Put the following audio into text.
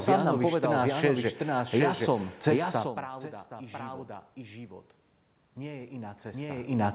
sám nám povedal v Jánovi 14.6, že ja som cesta, pravda i život. Nie je iná cesta.